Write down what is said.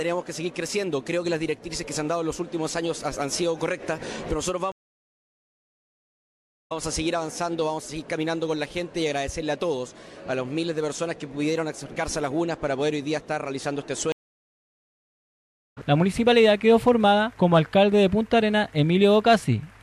tenemos que seguir creciendo. Creo que las directrices que se han dado en los últimos años han sido correctas, pero nosotros vamos vamos a seguir avanzando, vamos a seguir caminando con la gente y agradecerle a todos, a los miles de personas que pudieron acercarse a las UNAS para poder hoy día estar realizando este sueño, La municipalidad quedó formada como alcalde de Punta Arena, Emilio Ocasi,